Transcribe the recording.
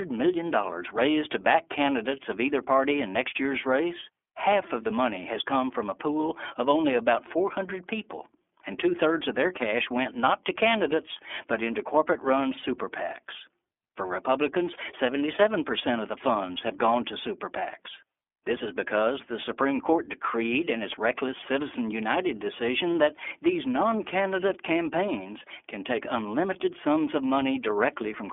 million raised to back candidates of either party in next year's race, Half of the money has come from a pool of only about 400 people, and two thirds of their cash went not to candidates, but into corporate run super PACs. For Republicans, 77% of the funds have gone to super PACs. This is because the Supreme Court decreed in its reckless Citizen United decision that these non candidate campaigns can take unlimited sums of money directly from